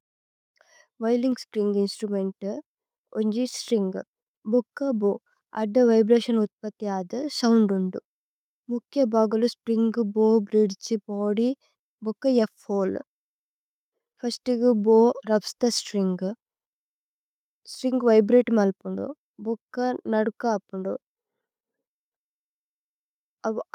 വിഓലിന്സ്പ്രിന്ഗ് instrument ഉന്ജി string ഭുക്ക bow. അദ്ദ വിബ്രതിഓന് ഉത്പതേ അദ്ദ സോഉന്ദ് ഉന്ദു മുക്കേ। ബഗലു സ്പ്രിന്ഗ് ബോ ബ്ലീദിസി ബോദി ബുക്ക ഫ് ഹോലേ। ഫിര്സ്തിഗു bow rubs the string string vibrate. മല്പുന്ദു ഭുക്ക നദുക അപ്പുന്ദു അബ്